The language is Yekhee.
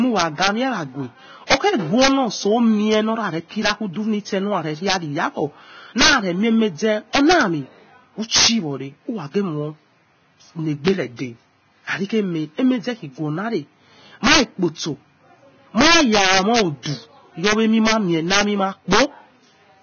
umu wa ga mie wa ghue, orghine ghou ologo mie luhudu sel hisokh alaran yakhor. Na remia iyeze ola' amin u ichi wane uwa ghe khyolegbede. Ehoize ighuo lane mia ikpo so maya mo udu yo eari ihaumie ha aiaminma kpo